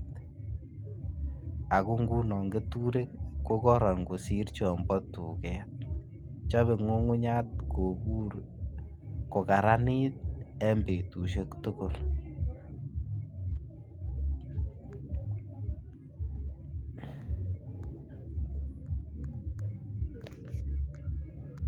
ako ngunon keturek ko koron kosir chombo tuget chobe ngungunyat kobur kogaranit en betushek tugul